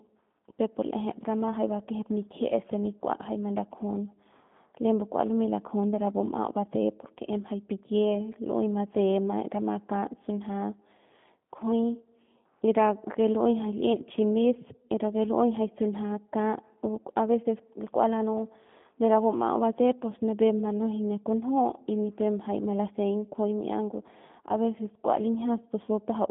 peuk pu l'eje rama jay bakejep nikjie se ni kua jay malakjun lembu kua lumey malakjun de rapu m'au batse porque em jay pikie lu'uey matse maiñ rama kat sunja kujuey lu'uey jay li'it ximis y rake lu'uey jay sunja kats a veces kua lanu de rapu m'au batse pus nipep manujeiñ ne kunju y nipep jay malaseiñ kujui mi'ia ngu a veces kua linjias pus bupajau